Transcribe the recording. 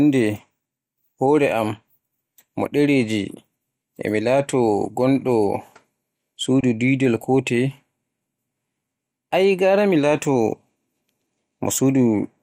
hore am Mo ɗereji e mi laato ngonɗo mo suudu didol e ko toye, ai gara mi laato mo suudu